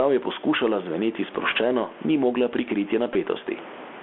je poskušala zveneti sproščeno, ni mogla prikriti napetosti.